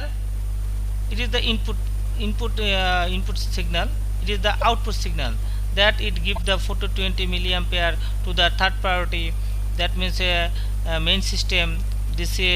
it is the input input uh, input signal it is the output signal that it give the photo 20 milliampere to the third priority that means a, a main system DCS